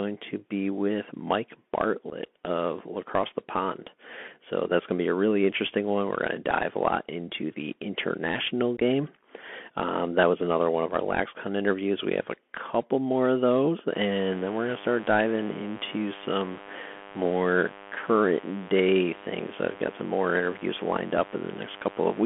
going to be with Mike Bartlett of Lacrosse the Pond. So that's going to be a really interesting one. We're going to dive a lot into the international game. Um, that was another one of our LaxCon interviews. We have a couple more of those, and then we're going to start diving into some more current day things. I've got some more interviews lined up in the next couple of